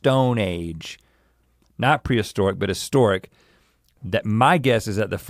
Stone Age, not prehistoric, but historic. That my guess is that the